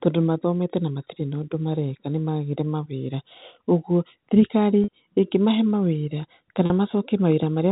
tondũ mathomete na matirĩ ũndũ mareka nĩ magire mawĩra. Ũguo thirikari ĩngĩmahe mawĩra, kana macokie mawĩra marĩa